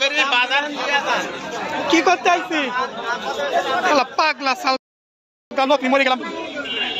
কি করতে আইছি পাগলা সালগা লোক মরে গেলাম